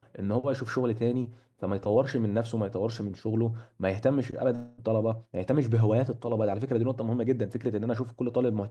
ان هو يشوف شغل تاني فما يطورش من نفسه ما يطورش من شغله ما يهتمش ابدا بالطلبه ما يهتمش بهوايات الطلبه دي على فكره دي نقطه مهمه جدا فكره ان انا اشوف كل طالب مهتم